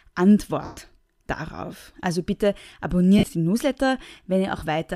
Antwort darauf. Also bitte abonniert den Newsletter, wenn ihr auch weiter